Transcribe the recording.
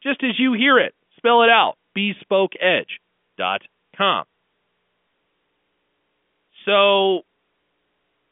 Just as you hear it, spell it out bespokeedge.com. So